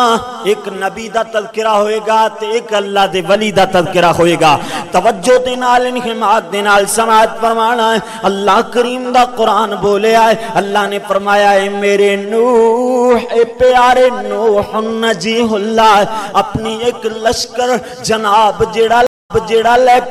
एक नबी का तस्करा होएगा तो एक अल्लाह के वली का तस्करा होएगा तवज्जो के नाल हिमात के नाल समात फरमाना है अल्लाह करीम का कुरान बोलिया है अल्लाह ने फरमाया है मेरे नूह ए प्यारे नूह नजी हुल्ला अपनी एक लश्कर जनाब जेड़ा लै